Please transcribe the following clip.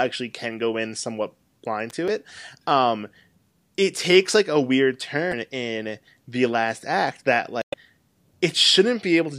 actually can go in somewhat blind to it. Um, it takes like a weird turn in the last act that it shouldn't be able to